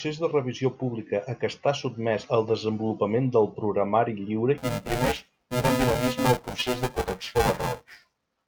procés de revisió pública a què està sotmès el desenvolupament del programari lliure imprimeix un gran dinamisme al procés de correcció d'errors.